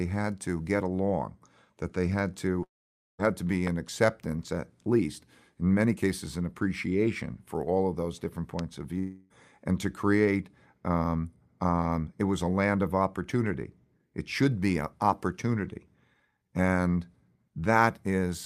had to get along, that they had to had to be an acceptance at least, in many cases, an appreciation for all of those different points of view, and to create. Um, um, it was a land of opportunity. It should be an opportunity, and that is